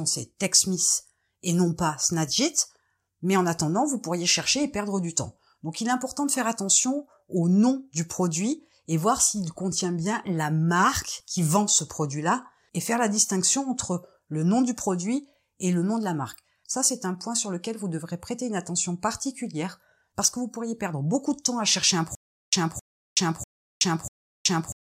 c'est TechSmith et non pas Snagit. Mais en attendant, vous pourriez chercher et perdre du temps. Donc il est important de faire attention au nom du produit et voir s'il contient bien la marque qui vend ce produit-là et faire la distinction entre le nom du produit et le nom de la marque. Ça, c'est un point sur lequel vous devrez prêter une attention particulière parce que vous pourriez perdre beaucoup de temps à chercher un programme